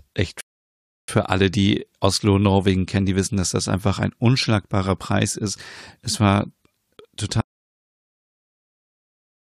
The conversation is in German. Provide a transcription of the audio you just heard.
echt für alle, die Oslo, Norwegen kennen, die wissen, dass das einfach ein unschlagbarer Preis ist. Es war total